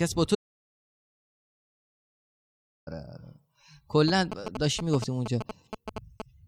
با تو آره آره کلا داشتیم میگفتیم اونجا